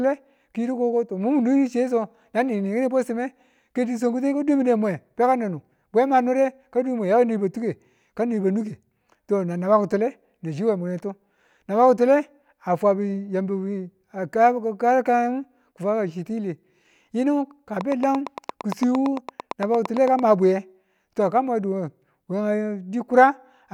kitule kiyidu ko to mun munwe chiye so nani ni ki̱ni bwesime ke di̱ swankuteng mwe beka nunu bwe ma nure ka dwe mwe yaka ni batuke ka ni bunuge to nang naba ki̱tule nanchi we murchi we muretu. Naba ki̱tule a fwabu yamu a kayakayanmu ki fwaka chitili yinu ka be lam kiswinwu naba ki̱tule ka mabwiye to ka mwadu a di kura